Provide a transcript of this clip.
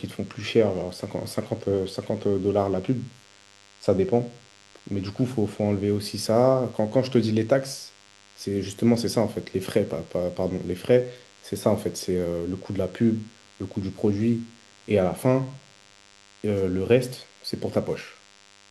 qui te font plus cher, genre 50, 50, euh, 50 dollars la pub ça dépend. Mais du coup, il faut, faut enlever aussi ça. Quand, quand je te dis les taxes, c'est justement c'est ça en fait, les frais, pas, pas- pardon, les frais, c'est ça en fait, c'est euh, le coût de la pub, le coût du produit, et à la fin, euh, le reste, c'est pour ta poche.